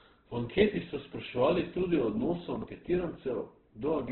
V anketi so spraševali tudi o odnosu anketirancev do